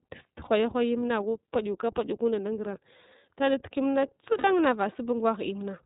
ghwaye ghwaya im nagu payuka palkwa unda ngura vita datuka lmuna tsudanga navaha na sup ungwah lmuna